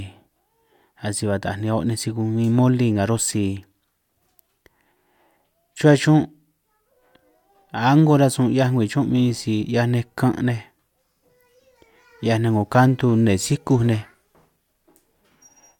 asi ba taaj nej oo' nej si huin moli nga rosi chuhua chiñún', a'ngo rasun 'hiaj ngwii chiñún huin sisi 'hiaj nej kan' nej, 'hiaj nej 'ngo kantu nne sikúj nej,